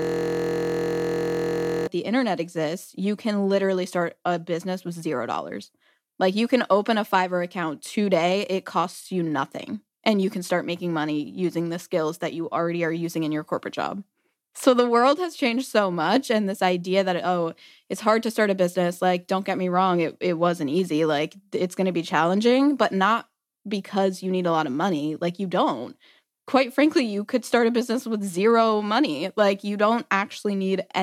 the internet exists, you can literally start a business with zero dollars. Like you can open a Fiverr account today, it costs you nothing and you can start making money using the skills that you already are using in your corporate job. So the world has changed so much and this idea that oh it's hard to start a business like don't get me wrong it it wasn't easy like it's going to be challenging but not because you need a lot of money like you don't. Quite frankly, you could start a business with zero money. Like you don't actually need